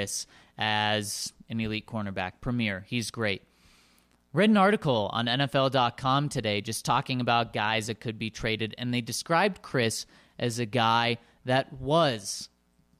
as an elite cornerback, premier. He's great. Read an article on NFL.com today just talking about guys that could be traded, and they described Chris as a guy that was